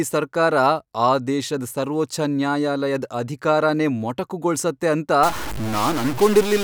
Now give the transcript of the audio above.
ಸರ್ಕಾರ ಆ ದೇಶದ್ ಸರ್ವೋಚ್ಚ ನ್ಯಾಯಾಲಯದ್ ಅಧಿಕಾರನೇ ಮೊಟಕುಗೊಳ್ಸತ್ತೆ ಅಂತ ನಾನ್ ಅನ್ಕೊಂಡಿರ್ಲಿಲ್ಲ.